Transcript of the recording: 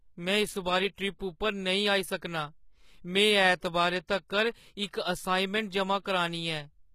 में इस बारी ट्रिप उप्पर नेईं आई सकनां। में ऐतबारै तक्कर इक असाइनमैंट जमा करानी ऐ।